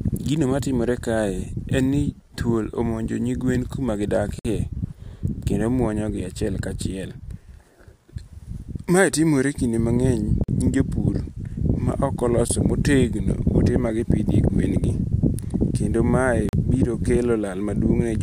Gino matimore kae en ni thuol omonjo nyigwen kumagidakie, kendo muonyogi achiel kachiel, mae timore kinde mange'ny ne jopur ma okoloso motegno ute magipithie gwengi, kendo mae biro kelo lal maduong' ni